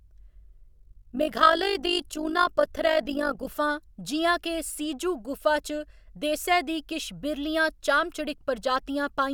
मेघालय दी चूना पत्थरै दियां गुफां जि'यां के सिजू गुफा च देसै दी किश बिरलियां चाम चड़िक्क प्रजातियां